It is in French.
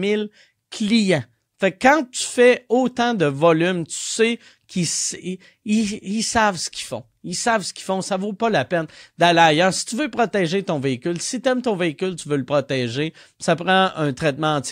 000 clients quand tu fais autant de volume, tu sais qu'ils savent ce qu'ils font. Ils savent ce qu'ils font. Ça ne vaut pas la peine d'aller ailleurs. Si tu veux protéger ton véhicule, si tu aimes ton véhicule, tu veux le protéger, ça prend un traitement